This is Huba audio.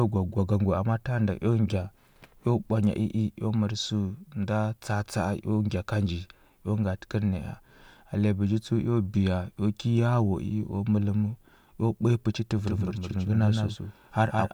gwa kwa ngə wa ama tanda eo ngya, eo ɓwanya i i eo mər səu nda tsa atsa a eo gya ka nji, eo ngatə kərnəea. Alenyi bəji tsəu eo biya eo ki yawu i u mələm eo ɓuya puchi tə vər mər chul ngəna səu, har akəu